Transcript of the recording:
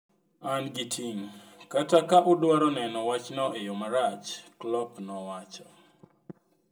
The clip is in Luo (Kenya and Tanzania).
"An gi ting’, kata ka udwaro neno wachno e yo marach," Klopp nowacho.